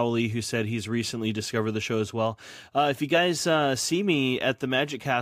Cowley, who said he's recently discovered the show as well. Uh, if you guys uh, see me at the Magic